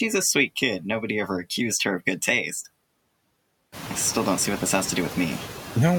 She's a sweet kid. Nobody ever accused her of good taste. I still don't see what this has to do with me. No,